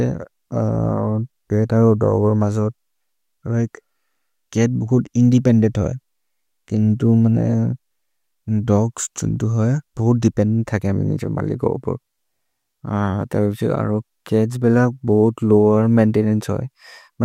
चत् अरो दोग् अर् मज, लिके चत् भुकुद् इन्देपेन्देन्त् होये, केन्तु मने दोग्स् छुन्दु होये, भुकुद् देपेन्देन्त् थके अमे निजम्बलि को उपर्। आ, तबि प्से अरो चत्स् बेल भुकुद् लोवेर् मैन्तेनन्चे होये,